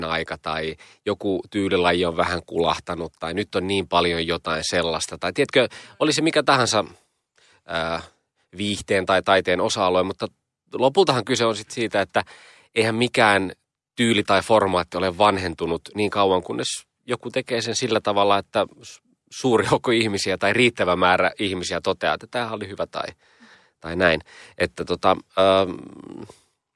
aika tai joku tyylilaji on vähän kulahtanut tai nyt on niin paljon jotain sellaista. Tai tiedätkö, oli se mikä tahansa ää, äh, viihteen tai taiteen osa-alue, mutta lopultahan kyse on sit siitä, että eihän mikään tyyli tai formaatti ole vanhentunut niin kauan, kunnes joku tekee sen sillä tavalla, että suuri joukko ihmisiä tai riittävä määrä ihmisiä toteaa, että tämä oli hyvä tai, tai näin. Että tota, ähm,